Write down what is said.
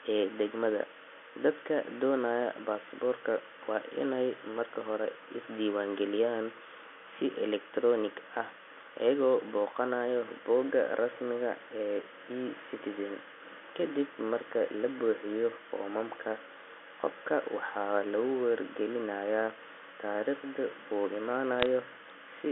ee degmada. Dadka doonaya baasaboorka waa inay marka hore iska diiwaangeliyaan si elektaroonig ah iyaga oo booqanaya bogga rasmiga ah ee eCitizen. Kadib marka la buuxiyo foomamka, qofka waxaa lagu wargelinayaa taariikhda uu imaanayo si